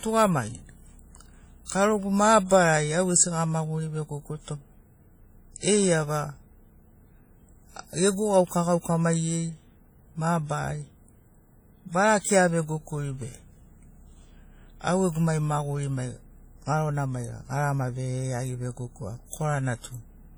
atugamagini, karogu mabarari au gesi gamaguri vegogoto eiava gegu gauka gauka maigeri mabarari bara kea vegogori be, au gegu mai maguri maiaga garona maiga garama verevogogo iagia. Korana tu